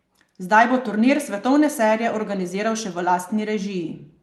Zdaj bo turnir svetovne serije organiziral še v lastni režiji.